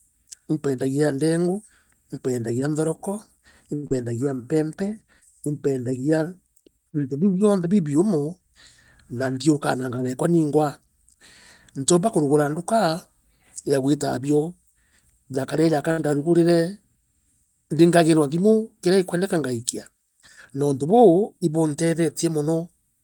impendagia ndengu. impendagia nthoroko, impendagia mpeempe, impendagia into biu bionthe bibiumu, na nthiurunkaa na ngari ekwa niingwa. Ntiumba kurugura nduka, ya gwita abio. Ndakaraa jeka ndarugurire, ndingagirwa thimu. kira gikwendeka ngaikia, nontu buu ibuntethetie mono